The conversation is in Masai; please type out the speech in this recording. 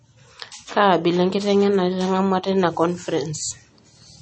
Kaabila enkiteng'ebare itang'amua teina conference?